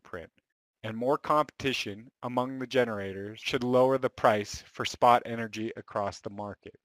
footprint and more competition among the generators should lower the price for spot energy across the market.